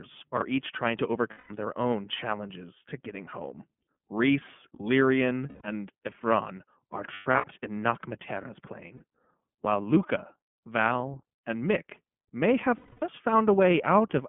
are each trying to overcome their own challenges to getting home. Reese, Lyrian, and Ifran are trapped in Nakmatera's plane, while Luca, Val, and Mick may have just found a way out of